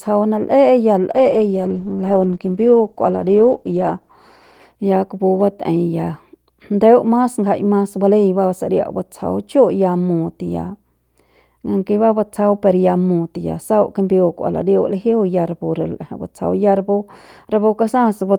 manal'e'e ya l'e'e ya ljeun kimbiu kua ladiu ya ya kupu batei ya ndeu mas jai mas balaei saria batsjau chu ya mut ya aunque ba batsjau per ya mut ya sau kimbiu kua ladiu lijiuñ ya rapu re l'eje batsjau ya rapu kasas